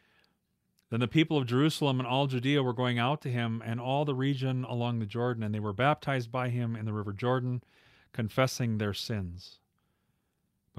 Then the people of Jerusalem and all Judea were going out to him and all the region along the Jordan, and they were baptized by him in the river Jordan, confessing their sins. But